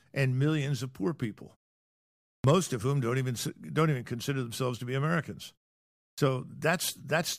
and millions of poor people, most of whom don't even don't even consider themselves to be Americans. So that's that's